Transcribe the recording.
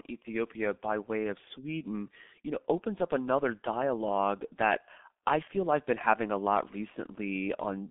Ethiopia by way of Sweden, you know, opens up another dialogue that I feel I've been having a lot recently on